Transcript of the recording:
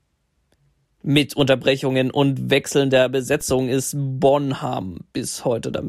Mit Unterbrechungen und wechselnder Besetzung ist Bonham bis heute damit